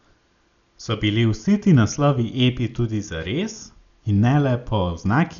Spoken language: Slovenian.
So bili vsi ti naslovi epi tudi zares in ne le po oznaki